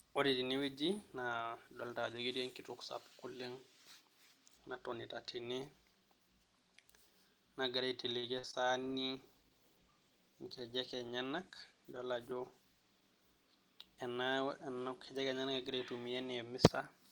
Ore tenewueji naa adolta ajo ketii enkitok sapuk oleng natonita tene , nagira aiteleki esaani nkejek enyenak idol ajo nkejek enyenak egira aitumia anaa emisa